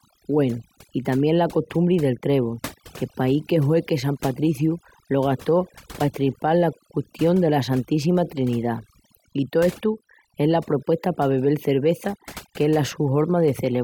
Güenu, i tamién la costumbri del trebol, que pahi que hue que San Patriciu lo gastó pa esprical la custión dela Santíssima Trinidá. I tó estu es la propuesta pa bebel cerveza, que es la su horma de celebral.